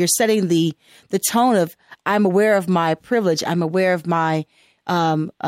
setting the the tone of I'm aware of my privilege. I'm aware of my um,